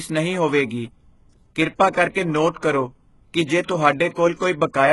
ਨਹੀਂ ਹੋਵੇਗੀ। ਕਿਰਪਾ ਕਰਕੇ ਨੋਟ ਕਰੋ ਕਿ ਜੇ ਤੁਹਾਡੇ ਕੋਲ ਕੋਈ ਬਕਾਇਆ